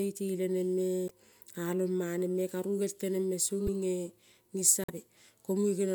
itelenengma, ealoma nengme karu gerel teneng meng song nging sabe. Komunge ngeniong